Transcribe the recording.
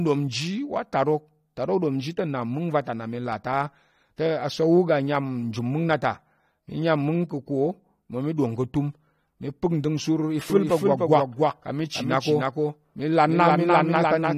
nɗom ji wa atarok te nna mung va ta na mi là ta á, te asa̱l awu aga nyam mung na ta, mi nyam mung ka̱ ako, mi ɗong a̱ tum mi pək ndəng nsur, i fel pa̱ gakgak kang mi chi na ko mi lan na mi lan na ka̱